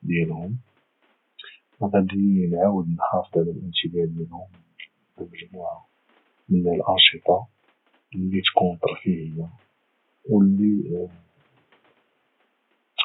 ديالهم غادي نعاود نحافض على الإنتباه ديالهم بمجموعة من الأنشطة اللي تكون ترفيهية او اللي